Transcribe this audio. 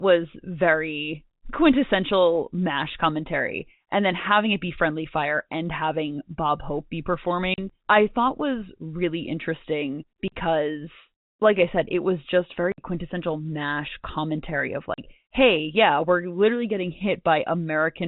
was very quintessential MASH commentary. And then having it be Friendly Fire and having Bob Hope be performing, I thought was really interesting because, like I said, it was just very quintessential MASH commentary of like, hey, yeah, we're literally getting hit by American